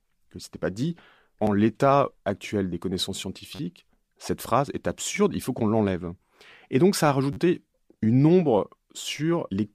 que n'était pas dit en l'état actuel des connaissances scientifiques, cette phrase est absurde, il faut qu'on l'enlève. Et donc ça a rajouté une ombre sur les